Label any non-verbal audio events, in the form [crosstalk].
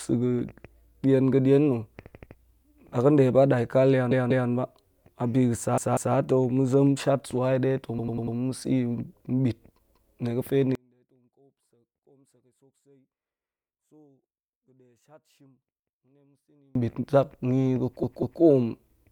sa̱ ga̱ da̱n ga̱ ɗa̱n na̱ la ga̱n ɗe ba ɗa̱ika lian ba, a bi ga̱ sa to mu zem shat sua yi de tong mu sa̱ yi bit nie ga̱fe na̱ ta̱ ɗe tong [unintelligible] sosai. So ga̱ ɗe shat shim muɗe mu sa̱ni bit zak, ni ga̱ koom,